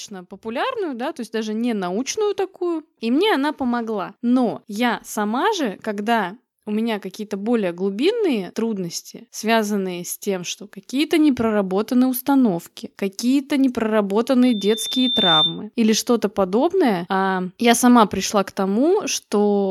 популярную, да, то есть даже не научную такую, и мне она помогла. Но я сама же, когда у меня какие-то более глубинные трудности, связанные с тем, что какие-то непроработанные установки, какие-то непроработанные детские травмы или что-то подобное, а я сама пришла к тому, что